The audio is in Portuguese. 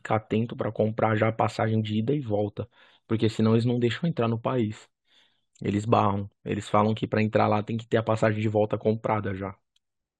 ficar atento pra comprar já a passagem de ida e volta, porque senão eles não deixam entrar no país. Eles barram. Eles falam que pra entrar lá tem que ter a passagem de volta comprada já.